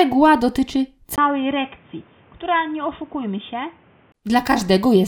reguła dotyczy całej rekcji, która, nie oszukujmy się, dla każdego jest